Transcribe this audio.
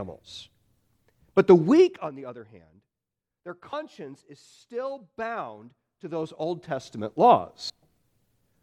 animals. But the weak, on the other hand, their conscience is still bound to those Old Testament laws.